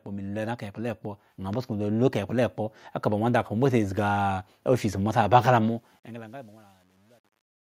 kpome le lu dna ekpo mele lu eka ekpla he kpo aa sukun aba la lu eka ekplale kpo eka moandakhpo mbo si zgia office mbo sa ba kala mo engla nga baa mo lalu da mo go